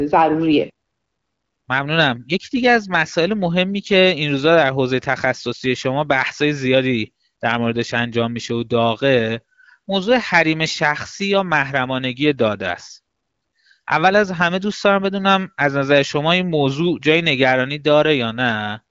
ضروریه ممنونم یکی دیگه از مسائل مهمی که این روزا در حوزه تخصصی شما بحثای زیادی در موردش انجام میشه و داغه موضوع حریم شخصی یا محرمانگی داده است اول از همه دوست دارم بدونم از نظر شما این موضوع جای نگرانی داره یا نه